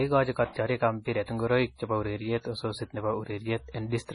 Kaigochi kotyorik ak mpiret ngoroik chepo ureryeet osisit nepo ureryreet en District